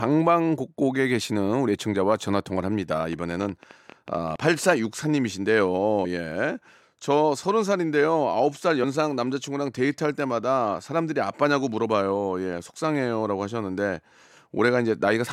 방방곡곡에 계시는 우리 애청자와 전화통화를 합니다. 이번에는, 아, 8464님이신데요. 예. 저 30살인데요. 9살 연상 남자친구랑 데이트할 때마다 사람들이 아빠냐고 물어봐요. 예, 속상해요. 라고 하셨는데, 올해가 이제 나이가